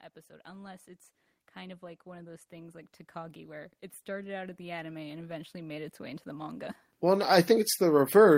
episode unless it's kind of like one of those things like Takagi where it started out of the anime and eventually made its way into the manga. Well, I think it's the reverse